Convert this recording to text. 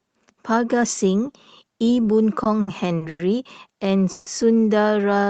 Parga Singh Ee Boon Kong Henry and Sundarajulu